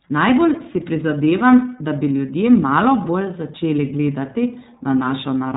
Najbolj si prizadevam, da bi ljudje malo bolj začeli gledati na našo